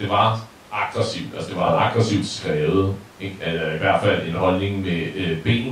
det var aggressivt. Altså, det var ja. aggressivt skrevet. Ikke? Eller i hvert fald en holdning med øh, ben